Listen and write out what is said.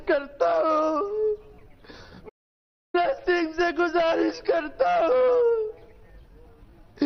करता हूँ राजनाथ सिंह से गुजारिश करता हूँ